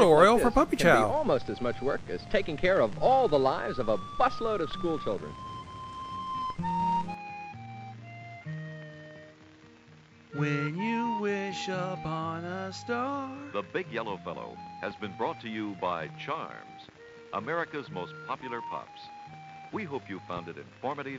oil like for puppy chow. almost as much work as taking care of all the lives of a busload of school children. When you wish upon a star. The Big Yellow Fellow has been brought to you by Charms, America's most popular pops. We hope you found it informative